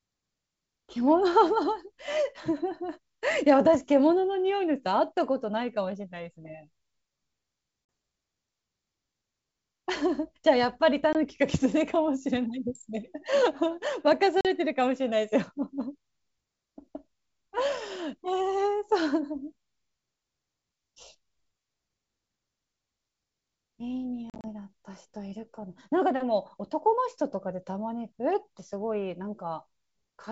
獣の、いや、私、獣の匂いの人、会ったことないかもしれないですね。じゃあ、やっぱりタヌキか狐かもしれないですね。任されてるかもしれないですよ。えー、そうなの。いい匂いだった人いるかな。なんかでも、男の人とかでたまに、えってすごい、なんか、嗅